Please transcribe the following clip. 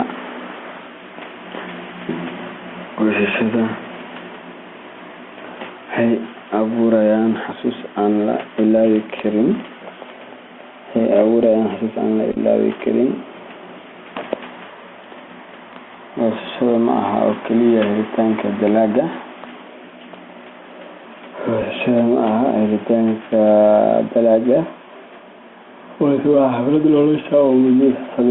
goosashada waxay abuurayaan xasuus aan la ilaawi karin. Goosashada ma aha oo kaliya helitaanka dalagga, balse waa xaflad nolosha ah oo muujinaysa sabir,